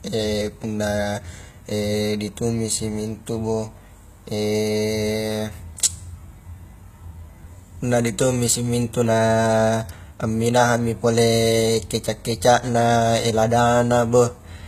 punna ditumisimi intubu punna ditumisimi intu na amminahangmi pole kecap-kecapna, ladana beh,